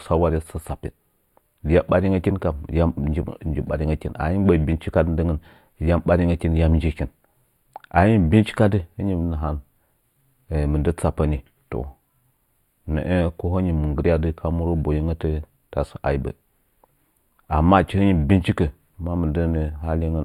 saware tsappə. A hinyi mɨ binchikadɨ hɨnyi mɨ nahan mɨndə tsappə nii nə’ə ko hɨnyi inɨ nggɨryadɨ ka murə boyengətə, tasə aibə. Amma achi hɨnyi mɨ bɨnchikə ma mɨndəə haləngən